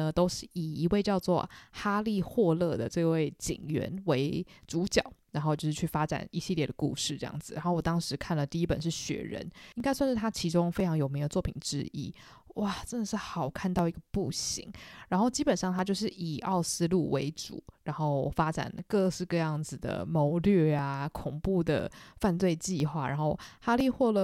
呢，都是以一位叫做哈利·霍勒的这位警员为主角，然后就是去发展一系列的故事这样子。然后我当时看了第一本是《雪人》，应该算是他其中非常有名的作品之一。哇，真的是好看到一个不行！然后基本上他就是以奥斯陆为主，然后发展各式各样子的谋略啊、恐怖的犯罪计划。然后哈利霍勒